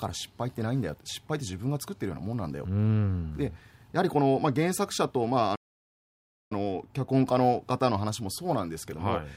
から失敗ってないんだよ失敗って自分が作ってるようなもんなんだよ。でやはりこの、まあ、原作者と、まあ、あの脚本家の方の話もそうなんですけども、はい、